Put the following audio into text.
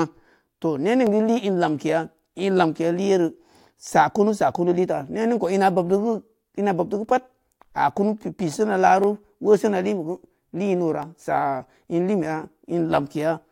aā toh ne neng guu yi n lemkeya, nlemkeya lee yoro saa kunūsaa kunu leeta, ne neng koo nna bob guru pad aa kunu pi sena laru woo seena leemi guu le n ora saa nleena nlemkeya